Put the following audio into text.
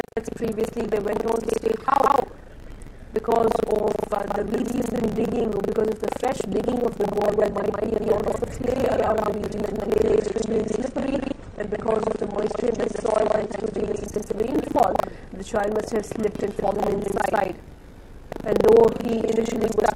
previously, they went on to state how because of uh, the recent digging or because of the fresh digging of the bore well, there might be a lot of clay around the region and clay is extremely slippery and because of the moisture in the soil thanks to the incessant rainfall, the child must have slipped and fallen inside. And though he initially was stuck